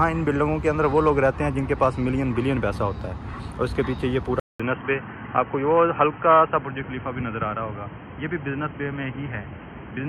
इन बिल्डिंगों के अंदर वो लोग रहते हैं जिनके पास मिलियन बिलियन पैसा होता है और इसके पीछे ये पूरा बिजनेस बे आपको वो हल्का सा बुर्ज खलीफा भी नज़र आ रहा होगा ये भी बिजनेस बे में ही है बिजनेस